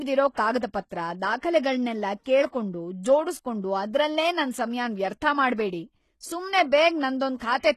ಕಾಗದಪತ್ರ, ದಾಖಲೆಗಳ್ನೆಲ್ಲ ಕೇಳ್ಕೊಂಡು, ಜೋಡುಸ್ಕೊಂಡು ಅದ್ರಲ್ಲೇ ನನ್‌ ಸಮಯನ ವ್ಯರ್ಥ ಮಾಡ್ಬೇಡಿ. ಸುಮ್ನೆ ಬೇಗ ನಂದೊಂದ್ ಖಾತೆ